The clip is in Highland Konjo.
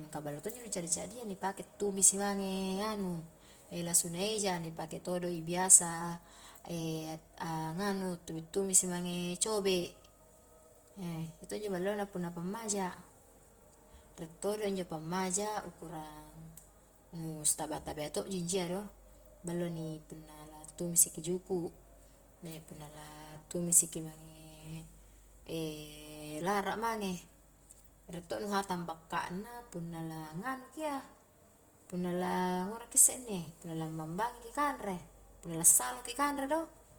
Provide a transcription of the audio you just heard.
mingka ballo to injo nu caddi-caddia ni pake tumisi mange anu lasuna eja, ni pake todoi biasa a nganu tumi-tumisi mange cobe', iya to injo ballona punna pammaja, rie todo injo pammaja ukurang, nu sitaba-taba to'ji injiya do ballo ni punna la tumisi ki juku, punna la tumisi ki mange lara mange, rie to nu hatang bakka na punna la nganu ki iya, punna la ngurki isse inni puna lambambangiki kanre, punna la salo ki kanre do'